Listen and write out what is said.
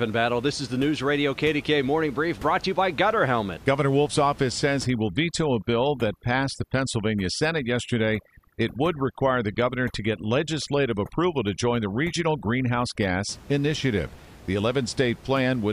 Battle. This is the News Radio KDKA Morning Brief brought to you by Gutter Helmet. Governor Wolf's office says he will veto a bill that passed the Pennsylvania Senate yesterday. It would require the governor to get legislative approval to join the Regional Greenhouse Gas Initiative. The 11 state plan would